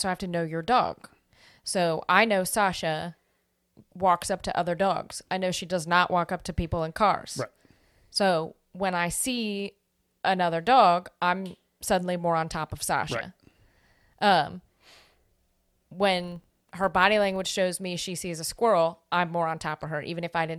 have to know your dog so I know Sasha walks up to other dogs. I know she does not walk up to people in cars. Right. So when I see another dog, I'm suddenly more on top of Sasha. Right. Um, when her body language shows me she sees a squirrel, I'm more on top of her, even if I didn't